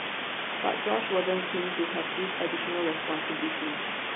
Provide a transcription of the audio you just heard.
but Josh wasn't keen to have this additional responsibility